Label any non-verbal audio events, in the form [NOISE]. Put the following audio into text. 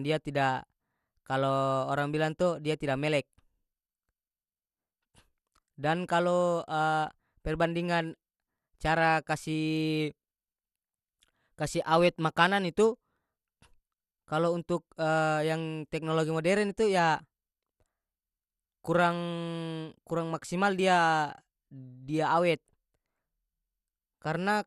dia tida kalo orang bilang tu dia tida melek dan kalo [HESITATION] perbandingan cara kasi- kasi awet makanan itu kalo untuk [HESITATION] yang teknologi moderen itu ya kurang- kurang maksimal dia d- dia awet karena